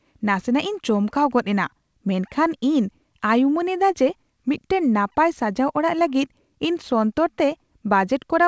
ᱱᱟᱥᱮᱱᱟᱜ ᱤᱧ ᱪᱚᱢᱠᱟᱣ ᱜᱚᱫ ᱮᱱᱟ, ᱢᱮᱱᱠᱷᱟᱱ ᱤᱧ ᱟᱭᱩᱢᱟᱹᱱ ᱮᱫᱟ ᱡᱮ ᱢᱤᱫᱴᱟᱝ ᱱᱟᱯᱟᱭ ᱥᱟᱡᱟᱣ ᱚᱲᱟᱜ ᱞᱟᱹᱜᱤᱫ ᱤᱧ ᱥᱚᱱᱛᱚᱨ ᱛᱮ ᱵᱟᱡᱮᱴ ᱠᱚᱨᱟᱣ